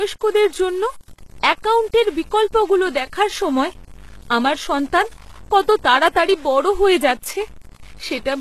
জন্য অ্যাকাউন্টের বিকল্পগুলো দেখার সময় আমার সন্তান কত তাড়াতাড়ি বড় হয়ে যাচ্ছে সেটা